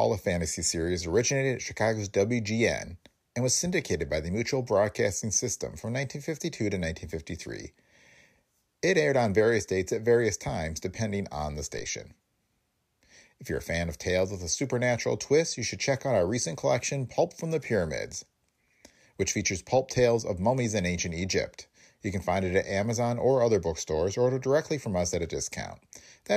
Hall of Fantasy series originated at Chicago's WGN and was syndicated by the Mutual Broadcasting System from 1952 to 1953. It aired on various dates at various times depending on the station. If you're a fan of tales with a supernatural twist, you should check out our recent collection, Pulp from the Pyramids, which features pulp tales of mummies in ancient Egypt. You can find it at Amazon or other bookstores, or order directly from us at a discount. That